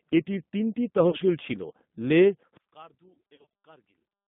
এটির তিনটি তহসিল ছিল, লেহ, স্কারদু এবং কার্গিল।